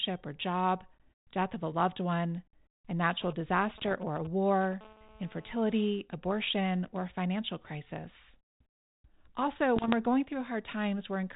or job, death of a loved one, a natural disaster or a war, infertility, abortion, or a financial crisis. Also, when we're going through hard times, we're